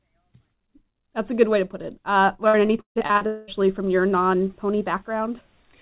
That's a good way to put it. Uh, Lauren, anything to add, especially from your non pony background?